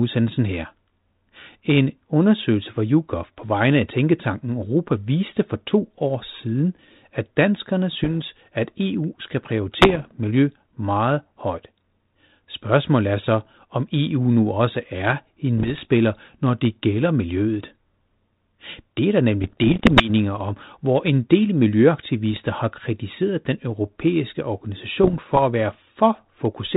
udsendelsen her. En undersøgelse fra YouGov på vegne af Tænketanken Europa viste for to år siden, at danskerne synes, at EU skal prioritere miljø meget højt. Spørgsmålet er så, om EU nu også er en medspiller, når det gælder miljøet. Det er der nemlig delte meninger om, hvor en del miljøaktivister har kritiseret den europæiske organisation for at være for fokuseret